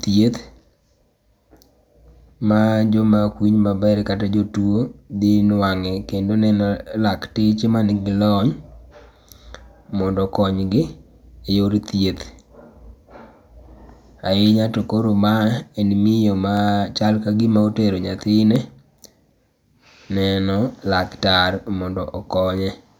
thieth ma jo ma ok winj ma ber kata jo tuo dhi nwange kendo neno lakteche man gi lony mondo okony gi e yor thieth. Ainya to koro ma en miyo ma chal ka gi mo tero nyathine neno laktar mondo okonye.